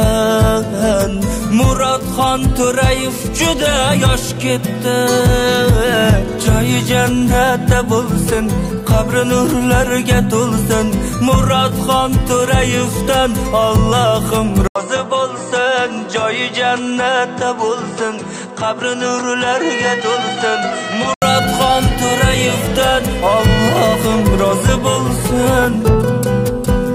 ekan Murodxon To'rayev juda yosh ketdi joyi jannatda bo'lsin qabri nurlarga to'lsin murodxon to'rayevdan allohim rozi bo'lsin joyi jannatda bo'lsin qabri nurlarga to'lsin murodxon to'rayevdan allohim rozi bo'lsin